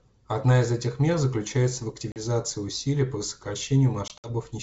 Одна из этих мер заключается в активизации усилий по сокращению масштабов